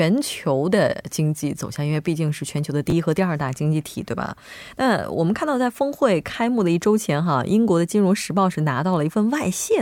球的经济走向，因为毕竟是全球的第一和第二大经济体，对吧？那我们看到，在峰会开幕的一周前哈，英国的金融时报是拿到了一份外泄